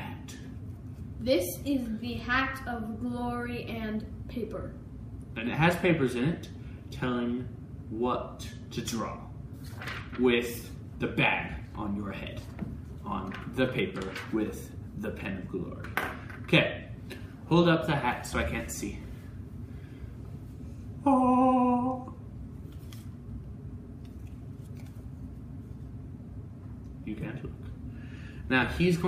This is the hat of glory and paper. And it has papers in it telling what to draw with the bag on your head, on the paper with the pen of glory. Okay, hold up the hat so I can't see. You can't look. Now he's going